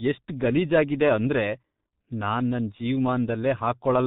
ಎಷ್ಟ್ ಗಲೀಜಾಗಿದೆ ಅಂದ್ರೆ ನಾನ್ ನನ್ ಜೀವ್ಮಾನ್ದಲ್ಲೇ ಹಾಕೊಳಲ್ಲ